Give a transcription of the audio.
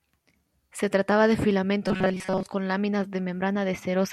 Se trataba de filamentos realizados con láminas de membrana de serosa